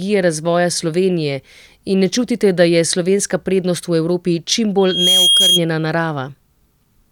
razvoja Slovenije in ne čutite, da je slovenska prednost v Evropi čimbolj neokrnjena narava.